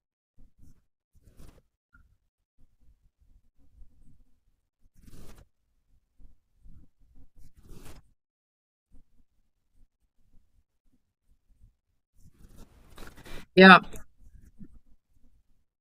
ja,